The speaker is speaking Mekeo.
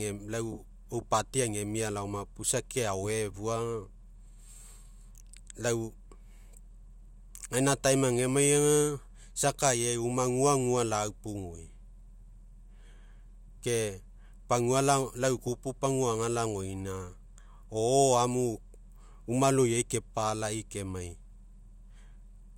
agemia, lau'u agemia laoma puo, isa ake efuagag, lua, gaina age maiga isa akaiai, uma gua, gua laupugui ke pagua lau ikupu paguaga lagoina, o'o amu, umualoiai kepa'a lai kemai,